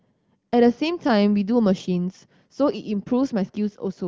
at the same time we do machines so it improves my skills also